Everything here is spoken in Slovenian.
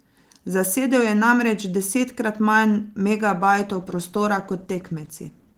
Zasedel je namreč desetkrat manj megabajtov prostora kot tekmeci.